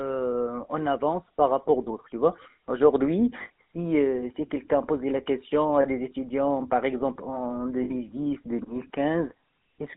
euh, en avance par rapport d'autres, tu vois. Aujourd'hui, si, euh, si quelqu'un posait la question à des étudiants, par exemple en 2010, 2015, est-ce